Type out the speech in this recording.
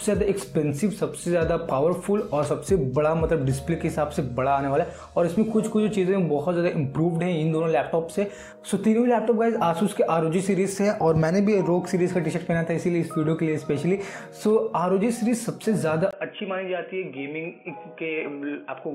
ज़्यादा एक्सपेंसिव सबसे ज़्यादा पावरफुल और सबसे बड़ा मतलब डिस्प्ले के हिसाब से बड़ा आने वाला है और इसमें कुछ कुछ चीज़ें बहुत ज़्यादा इंप्रूवड हैं इन दोनों लैपटॉप से सो तीनों लैपटॉप गाइज आसूस के आर सीरीज से है और मैंने भी रोक सीरीज़ का टी शर्ट पहना था इसीलिए इस वीडियो के लिए specially so R O series सबसे ज़्यादा अच्छी मानी जाती है गेमिंग के आपको